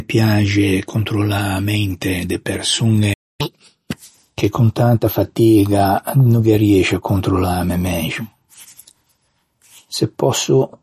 piaxe controllâ a mente de persoñe che con tanta fatiga no ghe riëscio a controllâ me mæximo. Se pòsso,